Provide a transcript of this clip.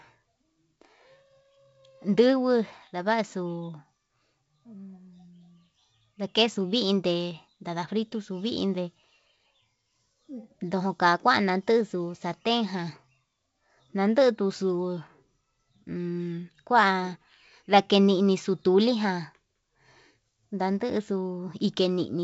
ndujuu ndavaxu ndakex vinde ndada frito vindee ndokan njuanan ndexuu santen ján nadetuxuu ummm kuan, lakeninixu tuli ján ndandexu ikelini